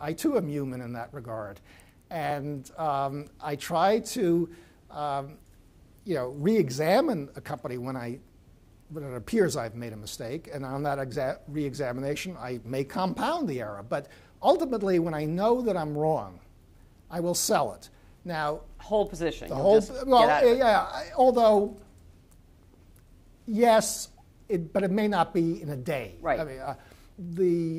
I, too am human in that regard. And um, I try to um, you know, re-examine a company when, I, when it appears I've made a mistake. And on that re-examination, I may compound the error. But ultimately, when I know that I'm wrong, I will sell it. Now, whole position. The You'll whole, well, yeah. Although, yes, it, but it may not be in a day. Right. I mean, uh, the